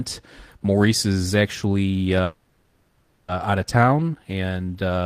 Maurice is actually uh, out of town, and uh,